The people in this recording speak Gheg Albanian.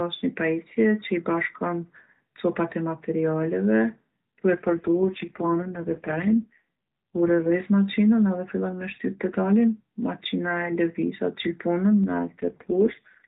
osht ni pajisje që i bashkon copat e materialeve tu e përdorë gjilpanën edhe pejin. Kur e dhezë maqinën edhe fillon me shtyp pedalin, maqina e levizë atë gjilponën naltë e poshtë